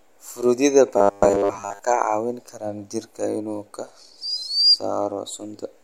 Fruityada papaya waxay ka caawin karaan jirka inuu ka saaro sunta.